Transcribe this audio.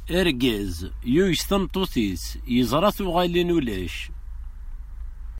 Argaz, yuyes tameṭṭut-is, yeẓra tuɣalin ulac.